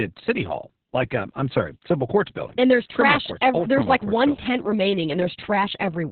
at City Hall like um, I'm sorry, civil courts building. And there's trash. Courts, ev- there's like one building. tent remaining, and there's trash everywhere.